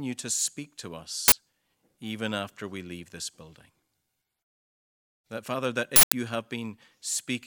to speak to us even after we leave this building. That, Father, that if you have been speaking